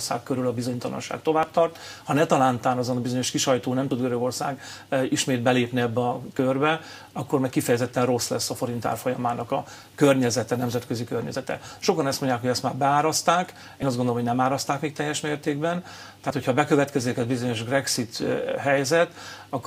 körül a bizonytalanság tovább tart. Ha ne talántán azon a bizonyos kisajtó nem tud Görögország eh, ismét belépni ebbe a körbe, akkor meg kifejezetten rossz lesz a forint árfolyamának a környezete, nemzetközi környezete. Sokan ezt mondják, hogy ezt már beáraszták, én azt gondolom, hogy nem áraszták még teljes mértékben. Tehát, hogyha bekövetkezik egy bizonyos Brexit eh, helyzet, akkor